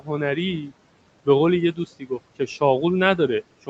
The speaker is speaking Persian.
هنری به قول یه دوستی گفت که شاغول نداره شما